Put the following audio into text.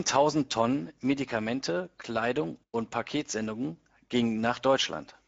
Zehntausend Tonnen Medikamente, Kleidung und Paketsendungen gingen nach Deutschland.